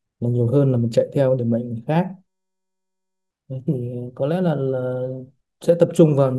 là nhiều hơn là mình chạy theo điểm mạnh người khác. Thế thì có lẽ là, là sẽ tập trung vào